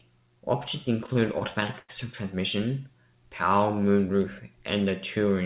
Options included automatic transmission, power moonroof, and the Touring